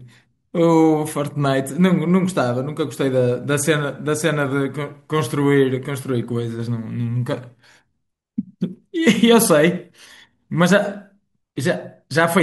O Fortnite, não, não gostava, nunca gostei da, da cena, da cena de co- construir, construir coisas. Não, nunca. E eu sei. Mas já, já, já foi